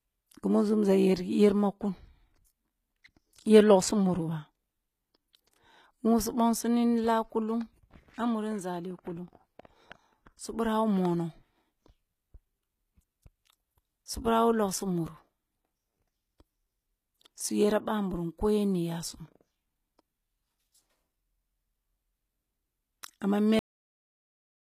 ghi mu nzemza yere, yar makkun yar inghsiuru ba, mu su bongsini lah kullung, a muri nzali kullung su ɓira wo mono, su bira wo lughai muru, su yara ɓambmum ko yenni ya sum amma mele